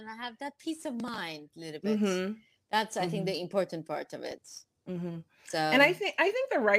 I have that peace of mind a little bit. Mm-hmm. That's I mm-hmm. think the important part of it. Mm-hmm. So, and I think I think the